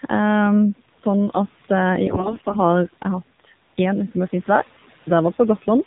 Sånn at i år så har jeg hatt én uke med fint vær, det var på Gotland.